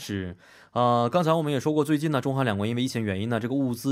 是，呃，刚才我们也说过，最近呢，中韩两国因为疫情原因呢，这个物资